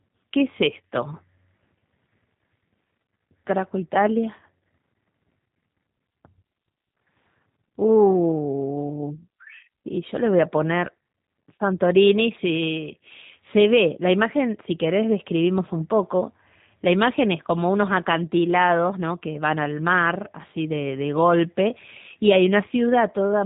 ¿Qué es esto? Caraco, Italia. Uh. Y yo le voy a poner Santorini si se ve. La imagen, si querés, describimos un poco. La imagen es como unos acantilados, ¿no? Que van al mar, así de, de golpe. Y hay una ciudad toda